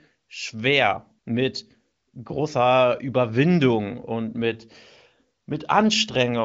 schwer, mit großer Überwindung und mit, mit Anstrengung.